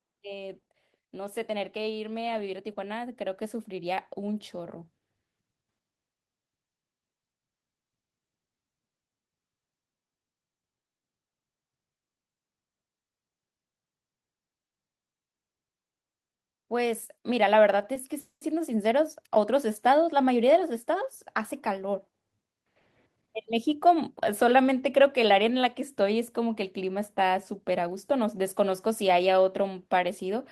eh, no sé, tener que irme a vivir a Tijuana, creo que sufriría un chorro. Pues mira, la verdad es que siendo sinceros, a otros estados, la mayoría de los estados hace calor. México, pues, solamente creo que el área en la que estoy es como que el clima está súper a gusto. No desconozco si haya otro parecido,